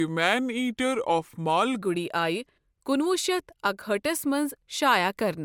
the man eater of Malgudi آیہ کُنہٕ وُہ شتھ اکہٲٹھس منز شایعہ کرنہٕ